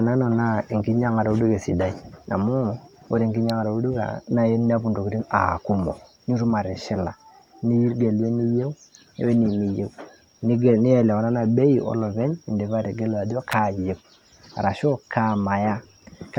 tenanu naa enkinyiang'are olduka esidai, ore enkinyiang'are olduka naa inyiang'u intokitin aa kumok, nitum atishila. nigelu enyieu wenimiyieu, ore ena naa bei olopeny idipa ategelu ajo kaa iyieu. arashu kaa maya,